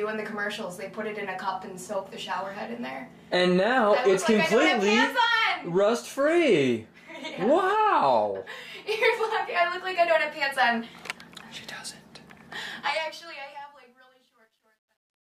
do in the commercials. They put it in a cup and soak the shower head in there. And now it's like completely rust free. Wow. You're lucky. I look like I don't have pants on. She doesn't. I actually I have like really short shorts under